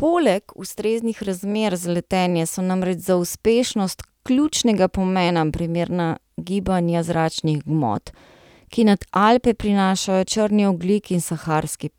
Poleg ustreznih razmer za letenje so namreč za uspešnost ključnega pomena primerna gibanja zračnih gmot, ki nad Alpe prinašajo črni ogljik in saharski